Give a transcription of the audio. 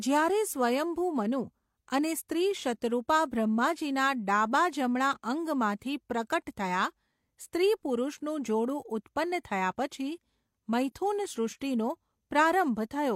જ્યારે સ્વયંભુ મનું, અને સ્ત્રી શતરૂપા બ્રહ્માજીના ડાબા જમણા અંગમાંથી પ્રકટ થયા, સ્ત્રી પુરૂષનું જોડું ઉત્પન્ન થયા પછી, મૈથુન સૃષ્ટિનો પ્રારંભ થયો.